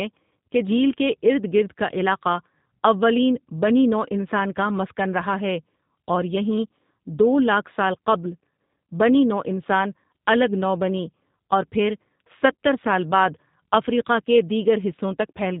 کہ جھیل کے اردگرد کا علاقہ اولین بنی نوع انسان کا مسکن رہا ہے اور یہیں دو لاکھ سال قبل بنی نوع انسان الگ نوع بنی اور پھرستہر سال بعد افریقہ کے دیگر حصوں تک پھیل